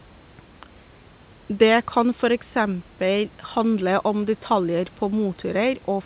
Det kan for eksempel handle om detaljer på motorer og